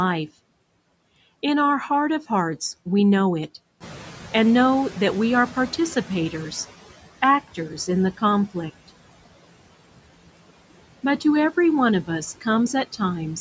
life. In our heart of hearts, we know it, and know that we are participators, actors in the conflict. But to every one of us comes at times